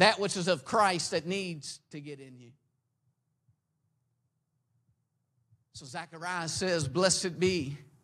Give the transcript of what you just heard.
that which is of Christ that needs to get in you. So Zacharias says, Blessed be